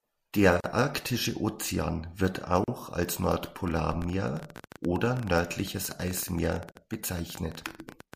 Der Arktische Ozean, wird auch als Nordpolarmeer oder nördliches Eismeer bezeichnet.